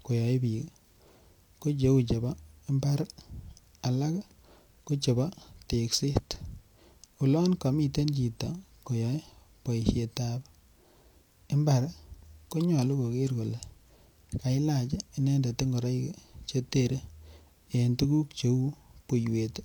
koyoe bik ko cheu mbar alak ko chebo tekset olon komiten chito koyoe boisiet ab mbar ko nyolu koger kole kailach inendet ngoroik Che terei en tuguuk cheu buiywet